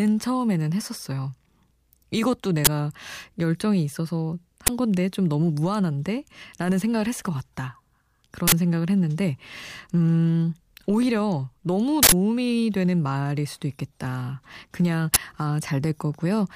맨 처음에는 했었어요. 이것도 내가 열정이 있어서 한 건데 좀 너무 무한한데? 라는 생각을 했을 것 같다. 그런 생각을 했는데, 음, 오히려 너무 도움이 되는 말일 수도 있겠다. 그냥, 아, 잘 될 거고요.